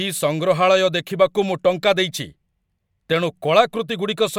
ସଂଗ୍ରହାଳୟ ଦେଖିବାକୁ ମୁଁ ଟଙ୍କା ଦେଇଛି, ତେଣୁ କଳାକୃତିଗୁଡ଼ିକ